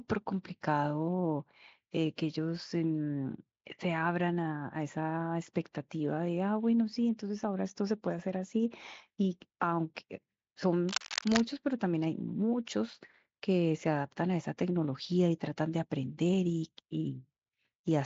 complicado eh, que ellos em, se abran a, a esa expectativa de, ah, bueno, sí, entonces ahora esto se puede hacer así. Y aunque son muchos, pero también hay muchos que se adaptan a esa tecnología y tratan de aprender y, y y